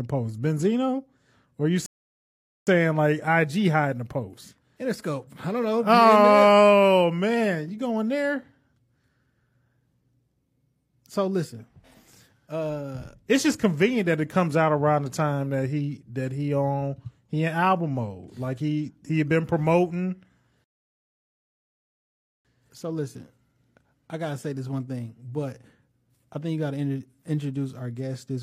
the post? Benzino? Or you saying like IG hiding the post? Interscope. I don't know. Oh man, you going there? So listen. Uh it's just convenient that it comes out around the time that he that he on he in album mode. Like he he had been promoting. So listen, I gotta say this one thing, but I think you got to in- introduce our guest this